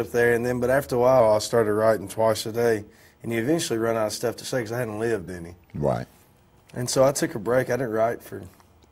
up there, and then, but after a while, I started writing twice a day and you eventually run out of stuff to say because I hadn't lived any. Right. And so I took a break. I didn't write for